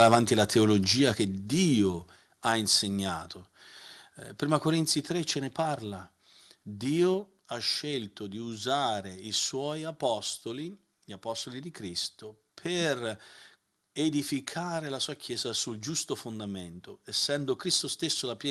avanti la teologia che Dio ha insegnato. Eh, prima Corinzi 3 ce ne parla. Dio ha scelto di usare i suoi apostoli, gli apostoli di Cristo, per edificare la sua Chiesa sul giusto fondamento. Essendo Cristo stesso la